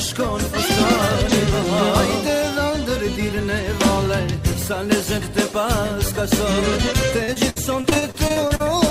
shkon fështar Ajde dhandër dirë në vale Sa lezet të paska sot Te gjithë son të te uroj